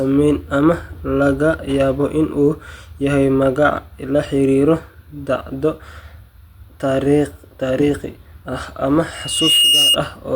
sameeyn amah lagayaboh inu yahay magaca laxariroh dacdo taariqi aah maxasuso